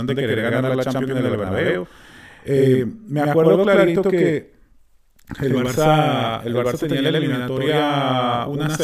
de querer ganar la Champions en el Bernabéu. Eh, me acuerdo clarito que el Barça, el Barça tenía la eliminatoria 1-0